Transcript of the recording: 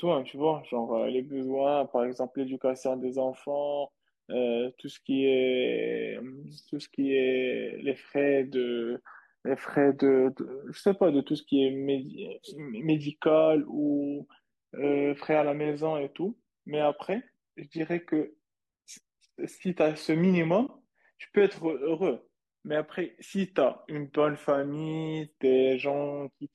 tu vois, genre euh, les besoins, par exemple l'éducation des enfants, euh, tout ce qui est, tout ce qui est les frais de, les frais de, de- je sais pas, de tout ce qui est médi- médical ou euh, frais à la maison et tout. Mais après, je dirais que si tu as ce minimum, tu peux être heureux. Mais après, si tu as une bonne famille, des gens qui